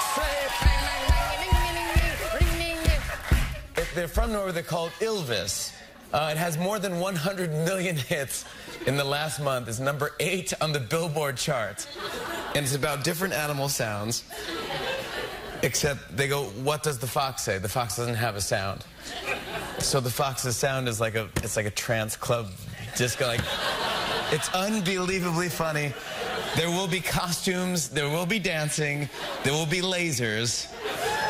if they're from Norway, they're called Ylvis. Uh, it has more than 100 million hits in the last month. It's number eight on the Billboard chart. And it's about different animal sounds, except they go, what does the fox say? The fox doesn't have a sound. So the fox's sound is like a, it's like a trance club disco. Like, it's unbelievably funny. There will be costumes, there will be dancing, there will be lasers.